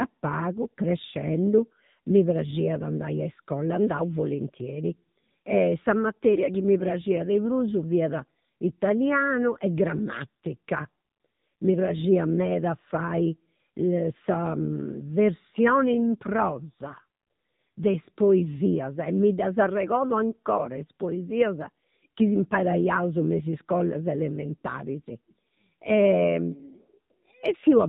a pagu, crescendu, mi praxiat andai a iscola, andau volentieri. E sa materia chi mi praxiat de prus fiat italianu e gramatica. Mi praxiat meda a fai sa versione in prosa de is poesias e mi ddas arregodu 'ncora is poesias chi imparaiaus me is iscolas elementaris. E fiu